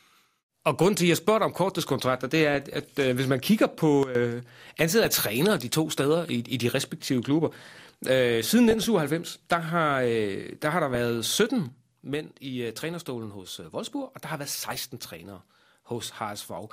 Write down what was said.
Og grunden til, at jeg spørger om korttidskontrakter, det er, at, at øh, hvis man kigger på øh, antallet af trænere de to steder i, i de respektive klubber, øh, siden 1997, der har, øh, der har der været 17 mænd i øh, trænerstolen hos øh, Wolfsburg, og der har været 16 trænere hos HSV.